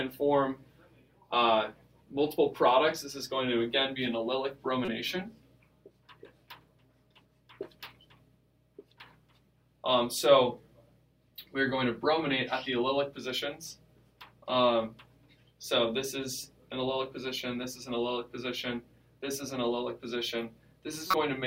form uh, multiple products. This is going to again be an allylic bromination. Um, so we are going to brominate at the allylic positions. Um, so this is an allylic position, this is an allylic position, this is an allylic position. This is going to